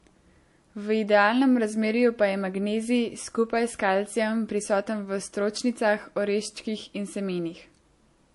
V idealnem razmerju pa je magnezij, skupaj s kalcijem, prisoten v stročnicah, oreščkih in semenih.